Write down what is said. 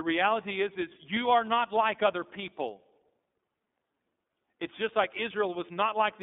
reality is is you are not like other people. It's just like Israel was not like the